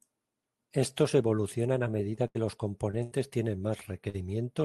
Estos evolucionan a medida que los componentes tienen más requerimientos